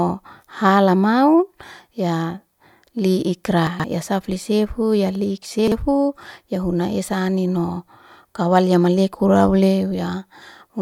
halamau ya li ikra ya seffisefu ya liksefu ya huna esansino kawaliamakelekura ule ya